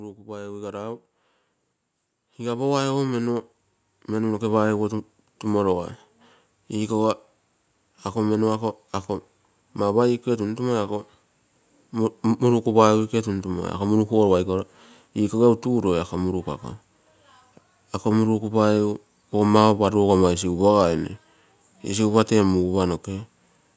moruko paigu, igapou aigo menu noke paigu tumoroga, ikoga, ako menu ako mauropa ako ikoge tuntumoi, muruk ogo lopa ikoge utuuroi ako muruk ako. Ako muruk paigu pogommago paru ama isigupagaige isigupa tee mugupa noke